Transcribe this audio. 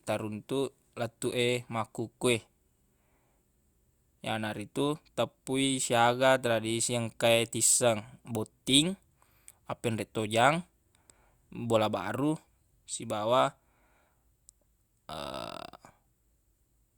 taruntuq lettuq e makkukue yanaritu teppu i siaga tradisi engka e tisseng botting appenreq tojang bola baru sibawa